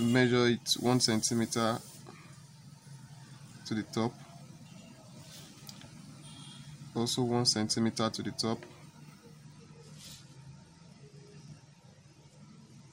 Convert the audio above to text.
measure it one centimeter to the top also one centimeter to the top